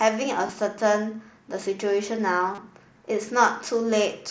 having ascertain the situation now it's not too late